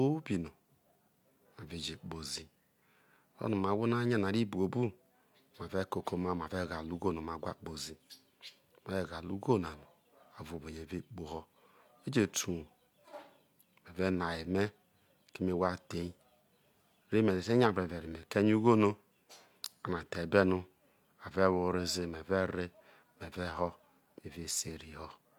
kpobi no ma veje kpozi oro no mai ahwo noma nya rro buobu ma ve koko oma ma veghale ugho no ma gwa kpozi ovuo obo rie ve kpoho meje re uwou me us no aye me keme wha the reme te te nyaure vere mete ne ughono ano athei ebe no ave wo ore no ze meve meve hoo meve seriho